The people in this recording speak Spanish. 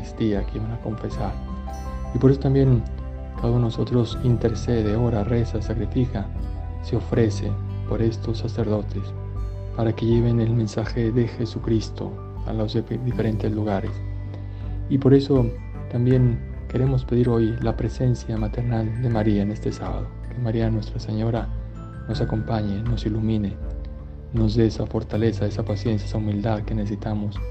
Eucaristía, que van a confesar. Y por eso también cada uno de nosotros intercede, ora, reza, sacrifica, se ofrece por estos sacerdotes para que lleven el mensaje de Jesucristo a los diferentes lugares. Y por eso también queremos pedir hoy la presencia maternal de María en este sábado. Que María Nuestra Señora nos acompañe, nos ilumine, nos dé esa fortaleza, esa paciencia, esa humildad que necesitamos